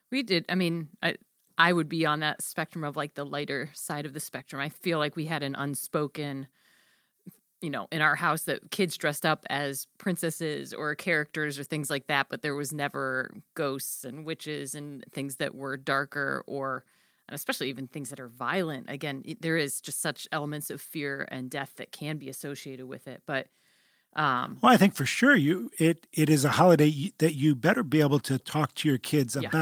We did. I mean, I, I would be on that spectrum of like the lighter side of the spectrum. I feel like we had an unspoken, you know, in our house that kids dressed up as princesses or characters or things like that, but there was never ghosts and witches and things that were darker or especially even things that are violent. Again, there is just such elements of fear and death that can be associated with it, but um, well, I think for sure you it it is a holiday that you better be able to talk to your kids yeah.